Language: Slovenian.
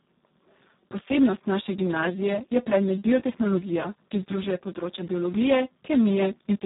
Posebnost naše gimnazije je predmet biotehnologija, ki združuje področja biologije, kemije in